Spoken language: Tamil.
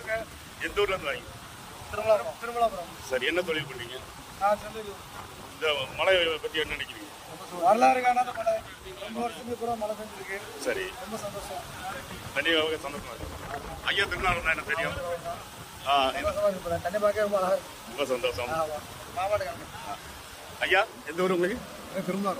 எந்த ஊர்லேருந்து வரீங்க திருமலாபுரம் சரி என்ன தொழில் பண்ணுறீங்க இந்த மழை பற்றி என்ன நினைக்கிறீங்க வரலாறு காணாத மழை ரெண்டு மழை சரி ரொம்ப சந்தோஷம் கண்டிப்பாக சந்தோஷமா இருக்கு ஐயா திருநாள் என்ன தெரியும் தண்ணி பார்க்க ரொம்ப சந்தோஷம் ஐயா எந்த ஊர் உங்களுக்கு திருநாளும்